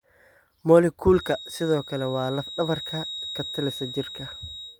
Moleculka sidoo kale waa laf dhabarta ka talisa jirka.